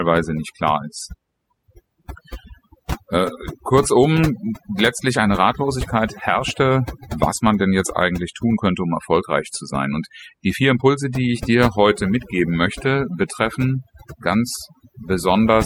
teilweise nicht klar ist. Äh, kurzum, letztlich eine Ratlosigkeit herrschte, was man denn jetzt eigentlich tun könnte, um erfolgreich zu sein. Und die vier Impulse, die ich dir heute mitgeben möchte, betreffen ganz besonders